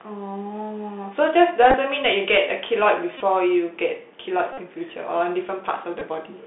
oh so just doesn't mean that you get a keloid before you get keloids in future or on different parts of the body